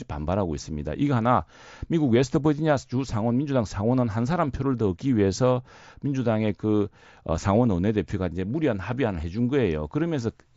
지금 반발하고 있습니다. 이거 하나 미국 웨스트버지니아 주 상원 민주당 상원은 한 사람 표를 더 얻기 위해서 민주당의 그 어, 상원 원내대표가 이제 무리한 합의안을 해준 거예요. 그러면서